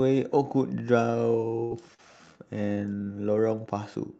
Way Oakwood Grove and Lorong Pasu